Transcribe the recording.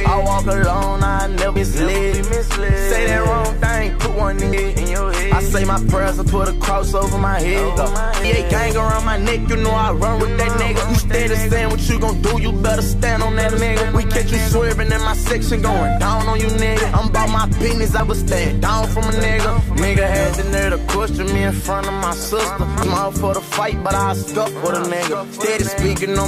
I walk alone, I never misled say my prayers and put a cross over my head. Over my head. NBA gang around my neck, you know I run with that nigga. You stay the same, what you gon' do? You better stand on that nigga. We catch you swerving in my section, going down on you nigga. I'm about my business, never stand down from a nigga. Nigga had the nerve to question me in front of my sister. I'm small for the fight, but I stuck for the nigga. Steady speaking on